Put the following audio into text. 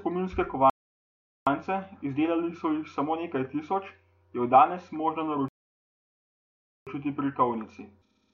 spominske kovance, izdelali so jih samo nekaj tisoč, je od danes možno naročiti pri kovnici.